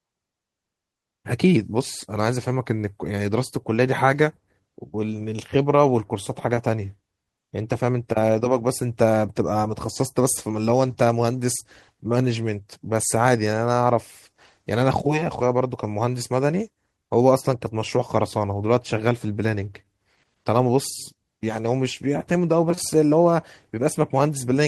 اكيد بص انا عايز افهمك ان الك- يعني دراسة الكلية دي حاجة وان الخبرة والكورسات حاجة تانية يعني انت فاهم انت يا دوبك بس انت بتبقى متخصصت بس في اللي هو انت مهندس مانجمنت بس عادي يعني انا اعرف يعني انا اخويا اخويا برضو كان مهندس مدني هو اصلا كانت مشروع خرسانه هو دلوقتي شغال في البلاننج طالما بص يعني هو مش بيعتمد او بس اللي هو بيبقى اسمك مهندس بلاننج